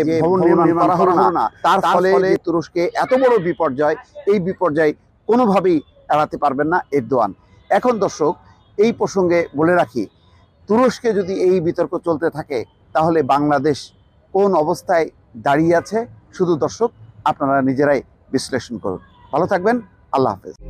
যে ভবন নির্মাণ করা হলো না তার ফলে যে তুরস্কে এত বড় বিপর্যয় এই বিপর্যয় কোনোভাবেই এড়াতে পারবেন না এরদোয়ান এখন দর্শক এই প্রসঙ্গে বলে রাখি তুরস্কে যদি এই বিতর্ক চলতে থাকে তাহলে বাংলাদেশ কোন অবস্থায় দাঁড়িয়ে আছে শুধু দর্শক আপনারা নিজেরাই বিশ্লেষণ করুন ভালো থাকবেন আল্লাহ